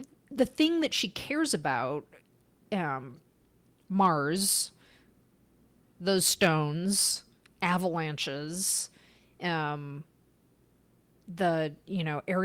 the thing that she cares about, um, Mars, those stones, avalanches, um, the you know